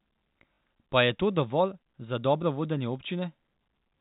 Pa je to dovolj za dobro vodenje občine?